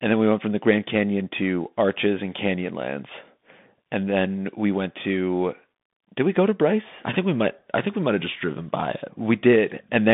and then we went from the Grand Canyon to Arches and Canyonlands, and then we went to did we go to Bryce? I think we might. I think we might have just driven by it. We did, and then